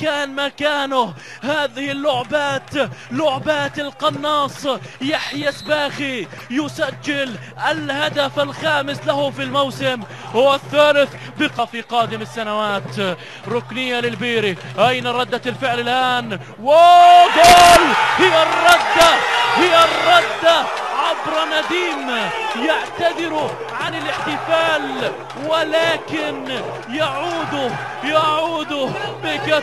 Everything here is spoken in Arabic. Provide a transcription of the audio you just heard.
مكانه هذه اللعبات لعبات القناص يحيى سباخي يسجل الهدف الخامس له في الموسم والثالث بقى في قادم السنوات ركنية للبيري أين ردة الفعل الآن وجول هي الردة هي الردة عبر نديم يعتذر عن الاحتفال ولكن يعود يعود بكتيبة